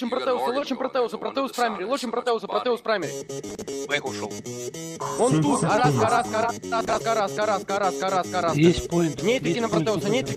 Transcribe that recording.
Протеуса, лочим Протеуса, Протеус Праймери, лочим Протеуса, Протеус Праймери. Бэк ушел. Он тут, карас, карас, карас, карас, карас, карас, карас, карас, карас. Есть поинт. Не тыки на Протеуса, не тыки